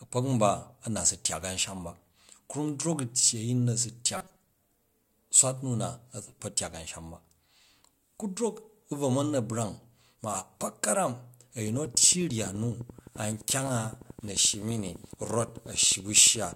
a̱kpok mba a̱na si tyak ansham ba. Krum daok u̱ tyyi a̱yin, na̱ si tyak swat muna, a̱ si kpok tyak amsham ba ku drok u̱ bvu ma̱ na̱ brang ma a̱kpok karani a̱yin nu a tyyi rya nu, a kyang a shyi mi ni rot a̱ shyi bu shya,